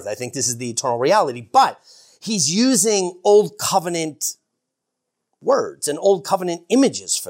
I think this is the eternal reality, but he's using old covenant words and old covenant images for